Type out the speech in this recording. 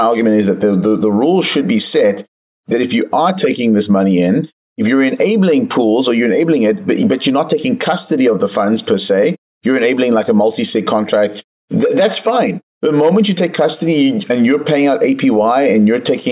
argument is that the, the, the rules should be set that if you are taking this money in, if you're enabling pools or you're enabling it, but, but you're not taking custody of the funds per se, you're enabling like a multi sig contract, Th- that's fine. The moment you take custody and you're paying out APY and you're taking